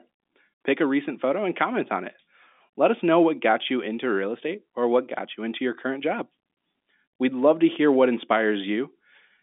Pick a recent photo and comment on it. Let us know what got you into real estate or what got you into your current job. We'd love to hear what inspires you